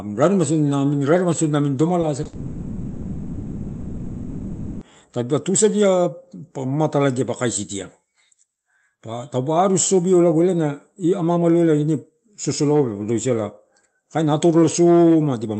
amini raremai sodinai, amini raremai sodinai, amini domalosa aikala tadipa tusadia pa mamata la dia pa kaisidia, taupa arua sosobieu lago eia na ama ama lo elae sosolanai pe podoisa la kainina pa mama tala dia pa kaisidia taupa arua sosobieu lago ela na ama ama lo elae sosolanai pe podoiasa la kainina atorola so oma dipa